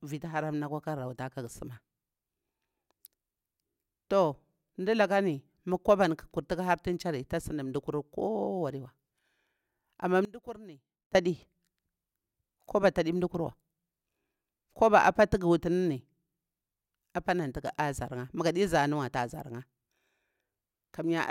viti haramuni akwa laagu sima. Toh ndilakani mah kubani ƙa kurti harti achari tah sidi nɗukur kuwariwa amah nɗu kurni tadi kuba taɗi nɗukuwa kuba apah ti guwani ni apani ati a zarinkha, magadi zaniwata zarnkha kamiya